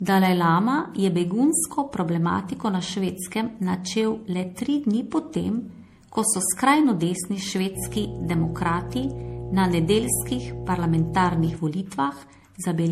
Dalajlama je begunsko problematiko na Švedskem načel le tri dni potem, ko so skrajno desni Švedski demokrati na nedeljskih parlamentarnih volitvah